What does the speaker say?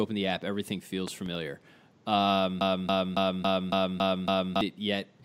open the app, everything feels familiar. Um, it yet